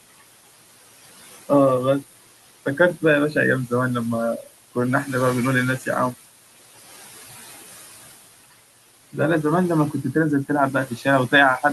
اه بس افتكرت بقى يا باشا أيام زمان لما كنا احنا بقى بنقول للناس يا عم لا لا زمان لما كنت تنزل تلعب بقى في الشارع وتلاقي حد